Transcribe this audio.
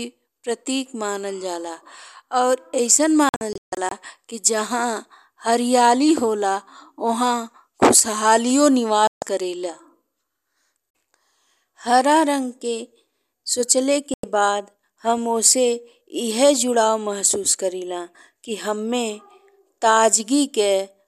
प्रतीक मानल जाला और अइसन मानल जाला कि जहाँ हरियाली होला ओह खुसालियो निवास करेला। हरा रंग के सोचले बाद हम ओसे एह जुड़ाव महसूस करिला कि हममे ताजगी के